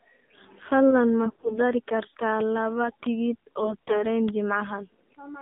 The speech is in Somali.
fadlan ma ku dari kartaa laba tigidh oo tareen jimcahaan